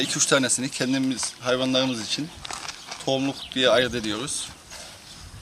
2-3 tanesini kendimiz hayvanlarımız için tohumluk diye ayırt ediyoruz.